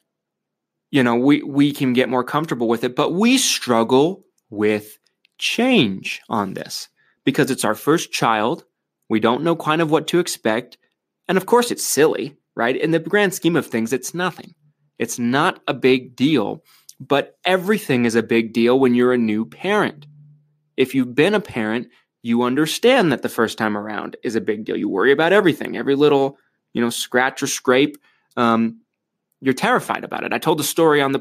you know, we, we can get more comfortable with it, but we struggle with change on this because it's our first child. We don't know kind of what to expect. And of course, it's silly, right? In the grand scheme of things, it's nothing. It's not a big deal, but everything is a big deal when you're a new parent. If you've been a parent, you understand that the first time around is a big deal. You worry about everything, every little, you know, scratch or scrape. Um, you're terrified about it. I told a story on the